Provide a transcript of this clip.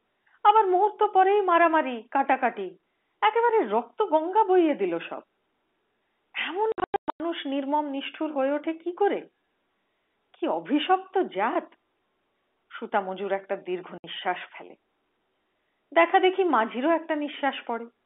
আবার মুহূর্ত পরেই মারামারি কাটাকাটি একেবারে রক্ত গঙ্গা বইয়ে দিল সব এমনভাবে মানুষ নির্মম নিষ্ঠুর হয়ে ওঠে কি করে কি অভিশপ্ত জাত সুতা মজুর একটা দীর্ঘ নিঃশ্বাস ফেলে দেখা দেখি মাঝিরও একটা নিঃশ্বাস পড়ে